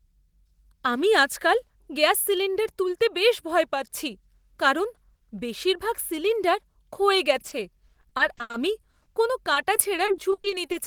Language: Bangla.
আমি আজকাল গ্যাস সিলিণ্ডার তুলতে বেশ ভয় পাচ্ছি কারণ বেশিরভাগ সিলিণ্ডার ক্ষয়ে গেছে আর আমি কোনো কাটাছেঁড়ার ঝুঁকি নিতে